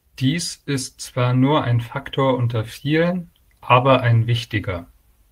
Dies ist zwar nur ein Faktor unter vielen, aber ein wichtiger.